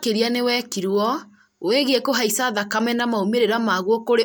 makĩria nĩ wekirwo wĩgiĩ kũhaica thakame na maumĩrĩra maguo kũrĩ